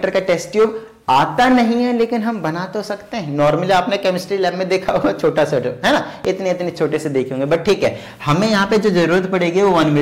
का test tube आता नहीं है लेकिन हम बना तो सकते हैं नॉर्मली आपने केमिस्ट्री लैब में देखा होगा छोटा सा है ना इतने इतने छोटे से देखे होंगे बट ठीक है हमें यहाँ पे जो ज़रूरत पड़ेगी वो वन